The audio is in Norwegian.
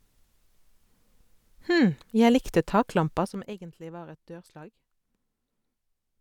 Hm, jeg likte taklampa som egentlig var et dørslag.